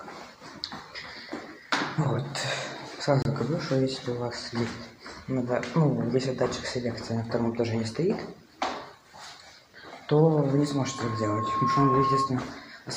сразу говорю, что если у вас есть, надо, ну, если датчик селекции на втором тоже не стоит, то вы не сможете так делать, потому что он, естественно,